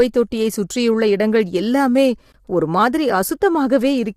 தொட்டியை சுற்றியுள்ள இடங்கள் எல்லாமே ஒரு மாதிரி அசுத்தமாகவே